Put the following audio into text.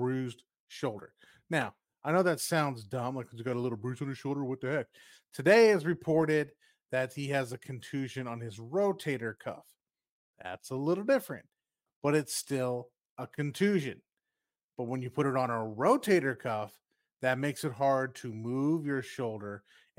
bruised shoulder. Now, I know that sounds dumb, like he's got a little bruise on his shoulder. What the heck? Today is reported that he has a contusion on his rotator cuff. That's a little different, but it's still a contusion. But when you put it on a rotator cuff, that makes it hard to move your shoulder